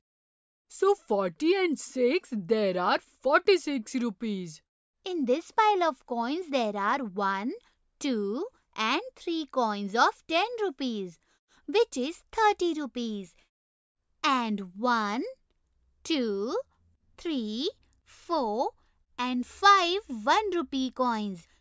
So 40 and 6 there are 46 rupees. In this pile of coins there are 1, 2 and 3 coins of 10 rupees which is 30 rupees and 1, 2, 3, 4 and 5 1 rupee coins.